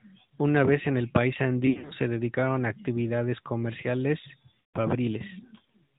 Una vez en el país andino se dedicaron a actividades comerciales y fabriles.